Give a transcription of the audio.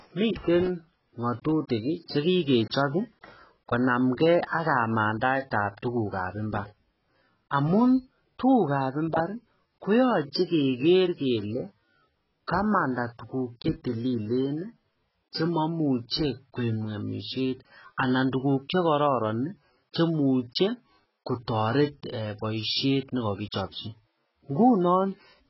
Miten ngatutik chekikechob ii konamngei aK kamandaetab tugukab imbar amun tukukab imbar koyoche kegeer kele kamanda tuguk che tililen chemomuche koib ngemisiet anan tuguk che kororon che imuchel kotoret boisiet ne kokichopji nguno